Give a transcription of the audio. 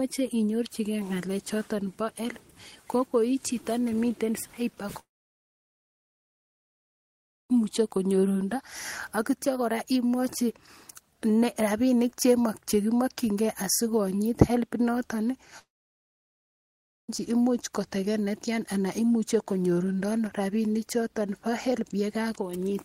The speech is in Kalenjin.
inyorchigei ng'alechoton po HELB ko ko i chiton nemiten cyber imuch konyorundo tetiakora imwachi rapinik che kimakchingei asi konyiit HELB inton i. imuch kotekan netian anan imuchi konyorundo ano rapinichotok po HELB ko ka konyiit